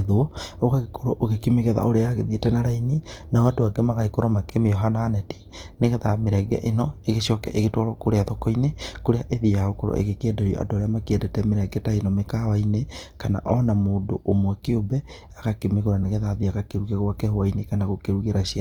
ũgagĩkorwo ũgĩkĩmĩgetha ũrĩa yagĩthiĩte na raini, nao andũ angĩ magagĩkorwo makĩmĩoha na neti, nĩgetha mĩrenge ĩno ĩgĩcoke ĩgĩtwarwo kũũrĩa thoko-inĩ, kũrĩa ĩthiaga gũkorwo ĩgĩkĩenderio andũ arĩa makĩendete mĩrenge ta ĩno mĩkawa-inĩ, kana ona mũndũ ũmwe kĩũmbe agakĩmĩgũra, nĩgetha agakĩruge gwake hwaĩ-inĩ, kana agakĩrugĩre